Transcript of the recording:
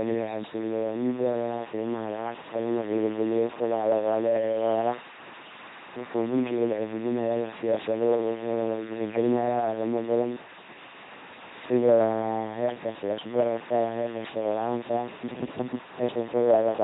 ilaaliyo xasilloonida qiimaha lacagta, lana dhiirrigeliyo kobaca dhaqaale ee waara. Marka uu bangiga dhexe dejinayo siyaasado, wuxuu tixgelinayaa arrimo badan sida heerka sicir-bararka, heerka shaqo la’aanta, heerka kobaca